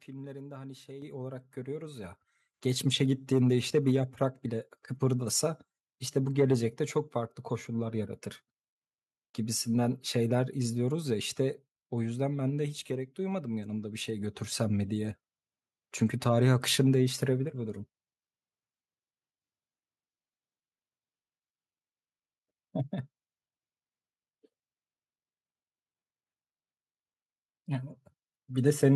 filmlerinde hani şey olarak görüyoruz ya. Geçmişe gittiğinde işte bir yaprak bile kıpırdasa işte bu gelecekte çok farklı koşullar yaratır gibisinden şeyler izliyoruz ya işte o yüzden ben de hiç gerek duymadım yanımda bir şey götürsem mi diye. Çünkü tarih akışını değiştirebilir bu durum. Yani bir de senin